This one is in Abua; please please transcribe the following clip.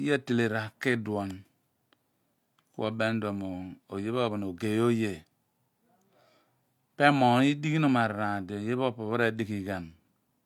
oye ataele raki idoun kue bem mio oye pho opon ogey oye po emogh ni idighi nom araar di oye pho radighigan